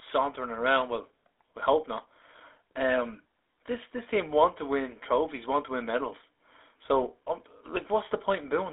sauntering around. Well, we hope not. Um, this this team want to win trophies, want to win medals. So, um, like, what's the point in booing?